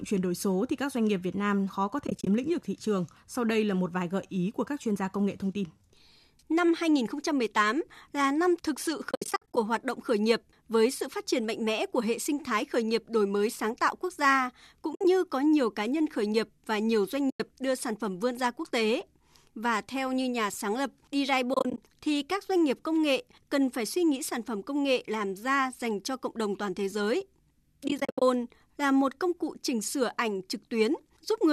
chuyển đổi số thì các doanh nghiệp Việt Nam khó có thể chiếm lĩnh được thị trường. Sau đây là một vài gợi ý của các chuyên gia công nghệ thông tin. Năm 2018 là năm thực sự khởi sắc của hoạt động khởi nghiệp với sự phát triển mạnh mẽ của hệ sinh thái khởi nghiệp đổi mới sáng tạo quốc gia, cũng như có nhiều cá nhân khởi nghiệp và nhiều doanh nghiệp đưa sản phẩm vươn ra quốc tế. Và theo như nhà sáng lập Iraibon, thì các doanh nghiệp công nghệ cần phải suy nghĩ sản phẩm công nghệ làm ra dành cho cộng đồng toàn thế giới. Iraibon là một công cụ chỉnh sửa ảnh trực tuyến giúp